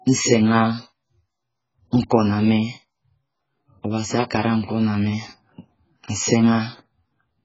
nsengh nkon ame. Obasi akaram nkon ame nsengha Obasi